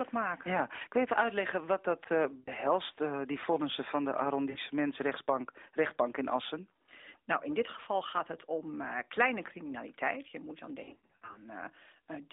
maken. Ja, kun je even uitleggen wat dat behelst, die vonnissen van de arrondissementsrechtbank rechtbank in Assen? Nou, in dit geval gaat het om kleine criminaliteit. Je moet dan denken aan eh,